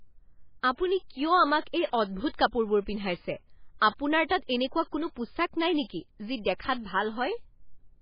আপুনি কিয় আমাক এই অদ্ভুত কাপোৰবোৰ পিন্ধাইছে? আপোনাৰ তাত এনেকুৱা কোনো পোছাক নাই নেকি যি দেখাত ভাল হয়?